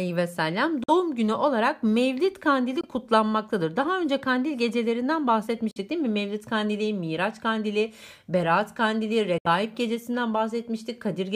ve sellem doğum günü olarak Mevlid Kandili kutlanmaktadır. Daha önce kandil gecelerinden bahsetmiştik değil mi? Mevlid Kandili, Miraç Kandili, Berat Kandili, Regaib gecesinden bahsetmiştik, Kadir